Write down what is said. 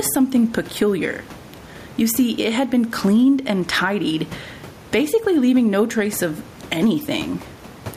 something peculiar. You see, it had been cleaned and tidied, basically leaving no trace of anything.